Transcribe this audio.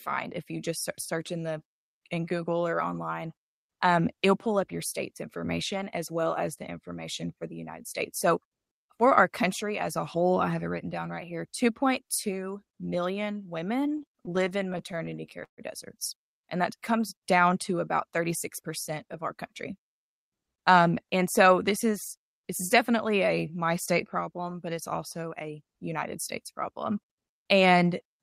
find if you just search in the in Google or online. Um, it'll pull up your state's information as well as the information for the United States. So for our country as a whole, I have it written down right here: 2.2 million women live in maternity care deserts and that comes down to about 36% of our country. Um, and so this is this is definitely a my state problem, but it's also a United States problem. And